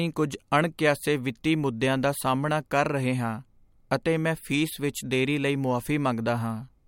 ਕੁੱਝ ਅਣਕਿਆਸੇ ਵਿੱਤੀ ਮੁੱਦਿਆਂ ਦਾ ਸਾਹਮਣਾ ਕਰ ਰਹੇ ਹਾਂ ਅਤੇ ਮੈਂ ਫੀਸ ਵਿੱਚ ਦੇਰੀ ਲਈ ਮੁਆਫ਼ੀ ਮੰਗਦਾ ਹਾਂ।